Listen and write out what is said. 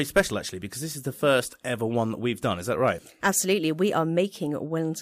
special actually because this is the first ever one that we've done. Is that right? Absolutely. We are making Wellington